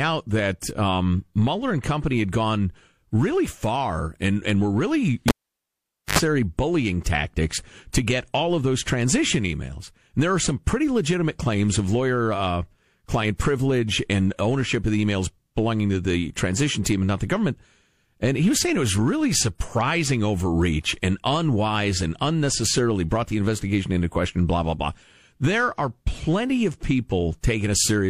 out that um, Mueller and company had gone really far and, and we're really unnecessary bullying tactics to get all of those transition emails. And there are some pretty legitimate claims of lawyer uh, client privilege and ownership of the emails belonging to the transition team and not the government. And he was saying it was really surprising overreach and unwise and unnecessarily brought the investigation into question, blah, blah, blah. There are plenty of people taking a serious